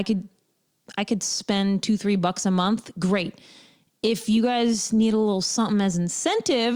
could I could spend two, three bucks a month. Great. If you guys need a little something as incentive,